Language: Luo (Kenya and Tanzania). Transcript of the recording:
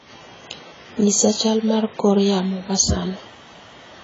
Nyisa chal mar kor yamo masani